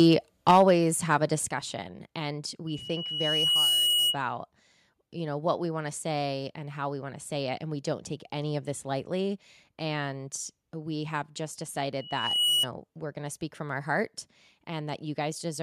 always have a discussion and we think very hard about you know what we want to say and how we want to say it and we don't take any of this lightly and we have just decided that, you know, we're going to speak from our heart and that you guys deserve